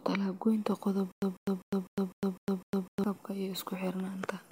Iskutallaab-goynta qodobbada agabka iyo isku xirnaanta